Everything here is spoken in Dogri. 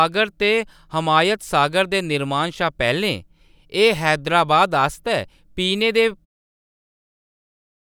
सागर ते हमायत सागर दे निर्मान शा पैह्‌‌‌लें एह्‌‌ हैदराबाद आस्तै पीने दे पानी दा मूल जरिया